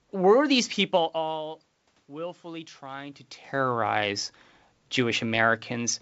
were these people all willfully trying to terrorize Jewish Americans.